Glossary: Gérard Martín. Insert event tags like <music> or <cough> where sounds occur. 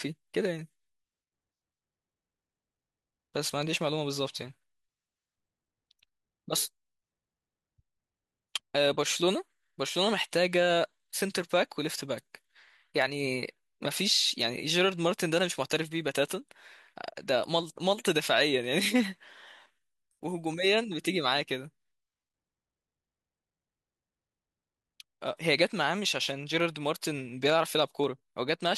كده يعني بس ما عنديش معلومه بالظبط يعني بس أه برشلونه برشلونه محتاجه سنتر باك وليفت باك يعني ما فيش يعني جيرارد مارتن ده انا مش معترف بيه بتاتا ده ملط, ملط دفاعيا يعني <laughs> وهجوميا بتيجي معاه كده آه، هي جت معاه مش عشان جيرارد مارتن بيعرف يلعب كوره هو جت معاه